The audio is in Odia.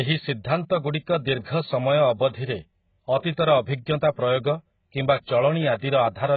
ଏହି ସିଦ୍ଧାନ୍ତଗୁଡ଼ିକ ଦୀର୍ଘ ସମୟ ଅବଧିରେ ଅତୀତର ଅଭିଜ୍ଞତା ପ୍ରୟୋଗ କିମ୍ବା ଚଳଣି ଆଦିର ଆଧାରରେ